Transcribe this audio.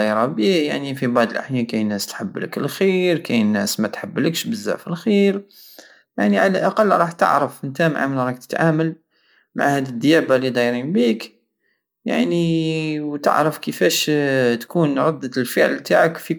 دايرة بيه يعني في بعض الأحيان كاين ناس تحبلك الخير كاين ناس متحبلكش بزاف الخير يعني على الاقل رح تعرف نتا مع من رك تتعامل مع الديابة الي دايرين بيك يعني وتعرف كيفاش تكون ردت الفعل تاعك في